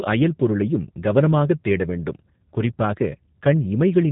அயல்பொருளையும் கவனமாக தேட வேண்டும், குறிப்பாக கண் இமைகளின்